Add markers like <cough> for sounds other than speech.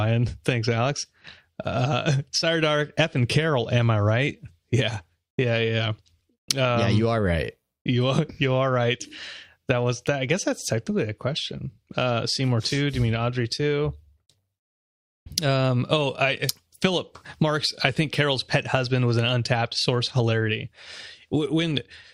Brian, thanks Alex. Uh, <laughs> Dark, F and Carole, am I right? Yeah, yeah, yeah. Um, yeah, you um, are right. You are <laughs> you are right. That was that. I guess that's technically a question. Uh, Seymour too. Do you mean Audrey II? Um. Oh, I Philip Marks. I think Carole's pet husband was an untapped source hilarity. When